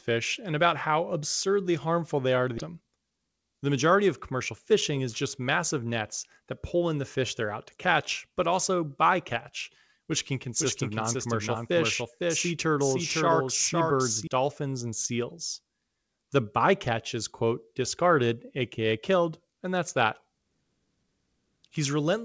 fish and about how absurdly harmful they are to ecosystem. The majority of commercial fishing is just massive nets that pull in the fish they're out to catch, but also bycatch, which can consist of non commercial fish, sea turtles, sharks, seabirds, dolphins, and seals. The bycatch is, quote, discarded, aka killed, and that's that. He's relentlessly